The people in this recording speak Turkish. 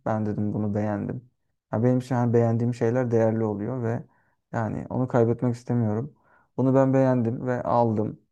Ben dedim bunu beğendim. Ya benim için hani beğendiğim şeyler değerli oluyor ve yani onu kaybetmek istemiyorum. Bunu ben beğendim ve aldım.